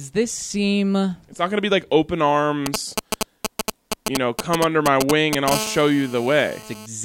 this seem? It's not going to be like open arms. You know, come under my wing and I'll show you the way. It's exactly